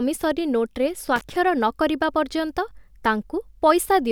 promissory ନୋଟ୍‌ରେ ସ୍ୱାକ୍ଷର ନକରିବା ପର୍ଯ୍ୟନ୍ତ ତାଙ୍କୁ ପଇସା